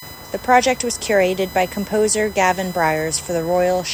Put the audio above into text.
The project was curated by composer Gavin Bryars for The Royal